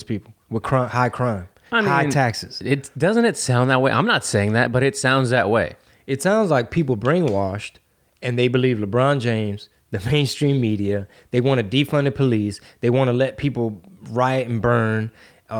people with crime, high crime, I mean, high taxes. It doesn't it sound that way? I'm not saying that, but it sounds that way. It sounds like people brainwashed and they believe LeBron James, the mainstream media, they want to defund the police, they want to let people riot and burn,